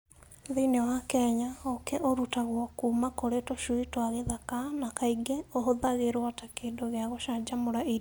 Thĩinĩ wa Kenya, ũũkĩ ũrutagwo kuuma kũrĩ tũcui twa gĩthaka na kaingĩ ũhũthagĩrũo ta kĩndũ gĩa gũcanjamũra